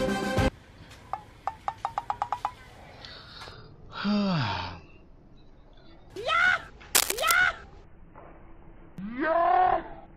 yeah! Yeah!